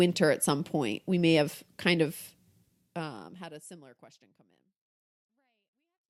winter at some point we may have kind of um, had a similar question come in. Right. We have